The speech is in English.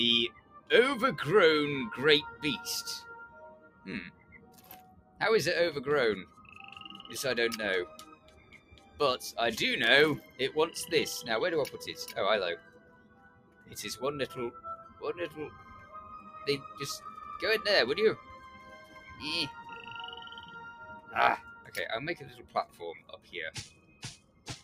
the overgrown great beast. Hmm. How is it overgrown? This I don't know. But I do know it wants this. Now, where do I put it? Oh, hello. It is one little... One little... They just... Go in there, would you? Eh. Ah. Okay, I'll make a little platform up here.